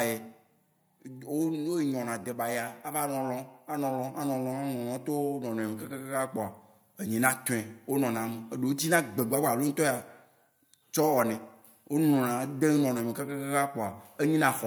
abayɛ. Wó-wó nyɔ na debayɛa, ava nɔ lɔn, anɔ lɔn, anɔ lɔn, anɔ lɔn to wó nɔnɔe me kaka kpoa, be nyi na atõɛ, wó nɔna eme. Eɖe wó dzi na egbe gba gbalo ŋutɔɛa tsɔ wɔ nae. Wó nɔ na edem nɔnɔe me kaka kaka kpoa, enyi na xɔ